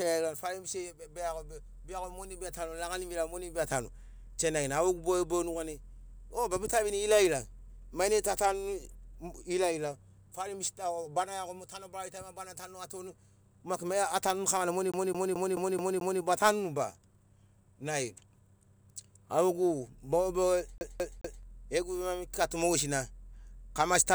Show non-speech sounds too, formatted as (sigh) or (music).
bukiraḡia, faraimisiai be- beiaḡo be beiaḡo monai beatanu laḡani vira moanai beatanu senaḡina auḡegu boḡeboḡe nuḡanai oba! Bita vini ilaila. Mainai tatanuni ilaila falaimis ta o bana iaḡo mo tanobarai tai bana tanu atoni maki maiḡa atanuni kavana monai batanuni ba? Nai (noise) auḡegu boḡeboḡe ḡegu vemami kika tu moḡesina kamasi